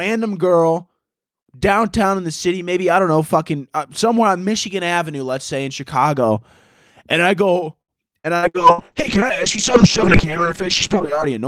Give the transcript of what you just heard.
random girl downtown in the city, maybe, I don't know, fucking uh, somewhere on Michigan Avenue, let's say in Chicago, and I go, and I go, Hey, can I ask you something? Shoving a camera in her face. She's probably already